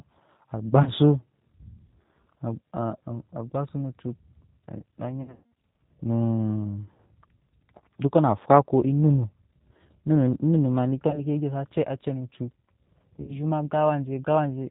agabasu aa agbasu no cuk noodo ka na afahko enunu nunu ma nike gyesa acee nono cuk zhoma gan awaje gan